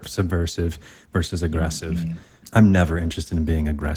subversive versus mm-hmm. aggressive. Mm-hmm. I'm never interested in being aggressive.